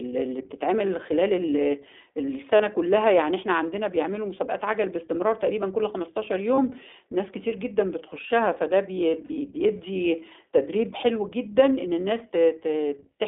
ال- اللي بتتعمل خلال ال- السنه كلها يعني احنا عندنا بيعملوا مسابقات عجل باستمرار تقريبا كل 15 يوم ناس كتير جدا بتخشها فده بي بي بيدي تدريب حلو جدا ان الناس ت- ت-